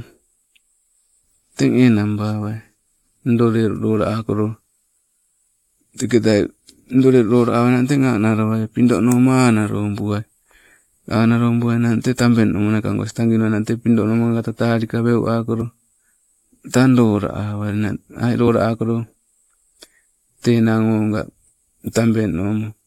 teng enangbawai. Ndoo lelu lolawakolo, teketai ndoo lelu lolawawai nna teng anawalawai pidonomu anna lobuai, anna lobuainan tee tabeng nommunai okowes tagi nuwai nang tee pido nomu agagata talika weu akolo. Tang lola awai, ninan aii lola akolo, tee enang ogaa, tabeng nomuu,